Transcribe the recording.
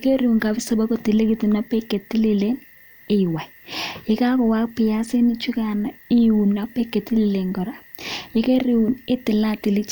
ak bek chetililen iwai ak yegaiwai biasinik chukan iun ak bek chetililen kora arikariun itilatil